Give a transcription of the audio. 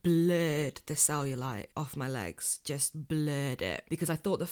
blurred the cellulite off my legs, just blurred it because I thought the